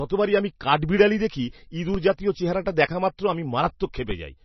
যতবারই আমি কাঠবিড়ালি দেখি, ইঁদুর জাতীয় চেহারাটা দেখা মাত্র আমি মারাত্মক ক্ষেপে যাই।